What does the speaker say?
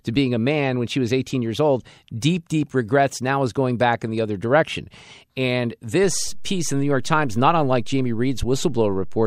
to being a man when she was 18 years old. Deep, deep regrets, now is going back in the other direction. And this piece in the New York Times, not unlike Jamie Reed's whistleblower report,